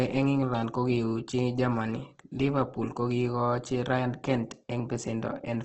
nebo England kokiuuuchi Germany, Liverpool kokikoochi Ryan Kent en besendoo en